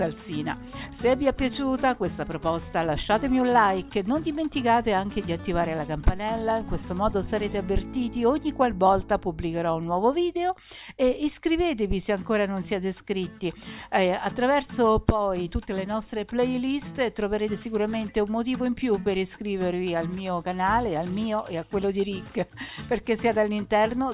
salsina. Se vi è piaciuta questa proposta lasciatemi un like e non dimenticate anche di attivare la campanella, in questo modo sarete avvertiti ogni qualvolta pubblicherò un nuovo video e iscrivetevi se ancora non siete iscritti. Eh, attraverso poi tutte le nostre playlist troverete sicuramente un motivo in più per iscrivervi al mio canale, al mio e a quello di Rick, perché siete all'interno